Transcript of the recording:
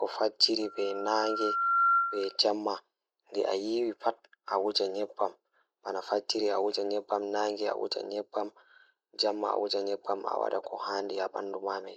fingernails ngal toŋngol ngal ngam hokka ngal he fingernails ngal. Hokkondir fingernails ngal so tawii waawataa njiddaade toŋngol ngal ngam njiddaade kadi ɓuri. Jokkondir fingernails ngal e safu,